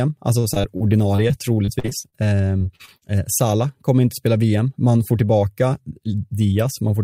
alltså så här ordinarie troligtvis. Ehm, eh, Sala kommer inte spela VM. Man får tillbaka Diaz, man får